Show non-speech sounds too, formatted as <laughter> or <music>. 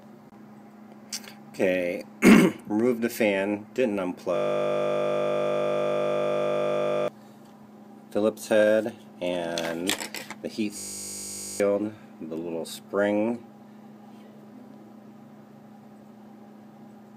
Okay, <clears throat> remove the fan, didn't unplug Phillips head, and the heatsink revealed, the little spring.